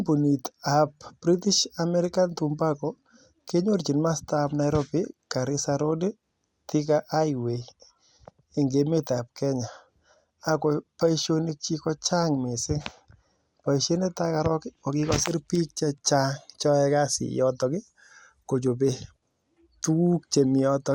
Kinyorchin masta ab Nairobi garisa road thika highway ako boishonik chik kochang mising baishet netai korok ii kikosir bik chechang cheae kasi yotok ii kochope tukuk chemii yotok